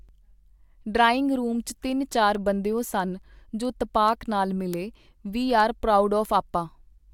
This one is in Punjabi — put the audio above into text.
ਡਰਾਇੰਗ ਰੂਮ ਚ ਤਿੰਨ ਚਾਰ ਬੰਦਿਓ ਸਨ ਜੋ ਤਪਾਕ ਨਾਲ ਮਿਲੇ- ਵੂਈ ਆਰ ਪਰਾਊਡ ਆਫ਼ ਆਪਾ.